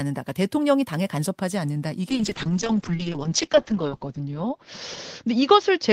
않는다. 그러니까 대통령이 당에 간섭하지 않는다. 이게 이제 당정 분리의 원칙 같은 거였거든요. 근데 이것을